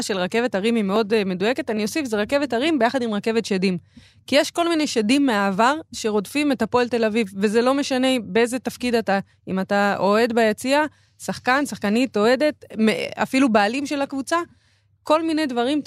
של רכבת הרים היא מאוד אה, מדויקת. אני אוסיף, זה רכבת הרים ביחד עם רכבת שדים. כי יש כל מיני שדים מהעבר שרודפים את הפועל תל אביב, וזה לא משנה באיזה תפקיד אתה, אם אתה אוהד ביציע, שחקן, שחקנית, אוהדת, אפילו בעלים של הקבוצה, כל מיני דברים